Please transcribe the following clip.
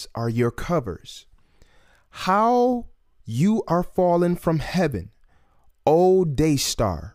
are your covers. How you are fallen from heaven, O day star,